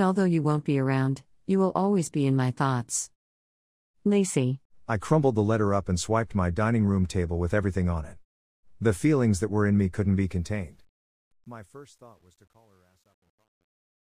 although you won't be around, you will always be in my thoughts. Lacey. I crumbled the letter up and swiped my dining room table with everything on it. The feelings that were in me couldn't be contained. My first thought was to call her ass up and talk to her.